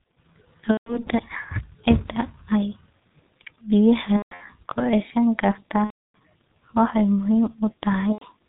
Awoodda ciidda ay biyaha ku ceshan karto waxay muhiim u tahay